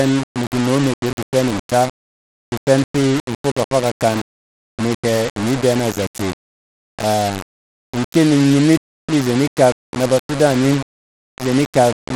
ni ku nom e kuyet kufɛn nta. Kufɛn fi in fok kafa kakan nek ɛ-imi bɛ na zatse. In kyem innyim yit ni zen ikak na bafidang in, izen ikak